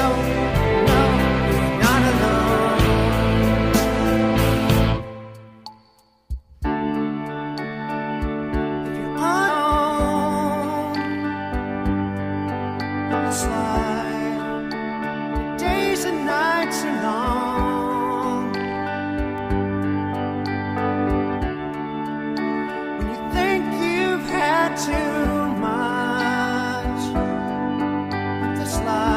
to